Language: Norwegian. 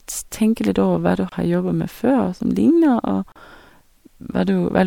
ts tenke litt over hva du har jobba med før, som ligner, og hva du hva